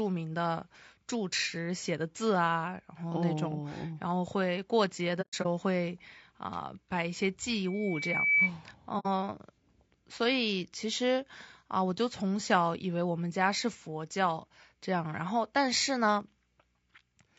名的住持写的字啊，然后那种，然后会过节的时候会。啊，摆一些祭物这样，嗯，所以其实啊，我就从小以为我们家是佛教这样，然后但是呢，